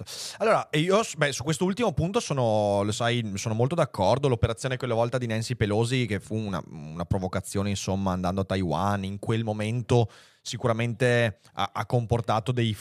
Allora, io beh, su questo ultimo punto sono, lo sai, sono molto d'accordo. L'operazione quella volta di Nancy Pelosi, che fu una, una provocazione, insomma, andando a Taiwan, in quel momento sicuramente ha, ha comportato dei